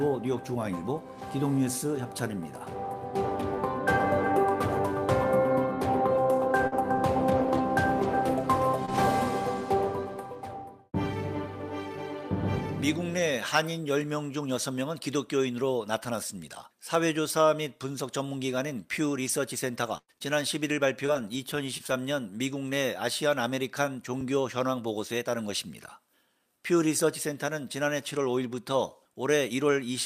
뉴욕 중앙일보, 기동뉴스 협찬입니다. 한인 10명 중 6명은 기독교인으로 나타났습니다. 사회조사 및 분석 전문기관인 퓨 리서치 센터가 지난 11일 발표한 2023년 미국 내 아시안 아메리칸 종교 현황 보고서에 따른 것입니다. 퓨 리서치 센터는 지난해 7월 5일부터 올해 1월